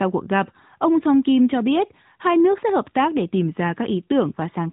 Sau cuộc gặp, ông Song Kim cho biết hai nước sẽ hợp tác để tìm ra các ý tưởng và sáng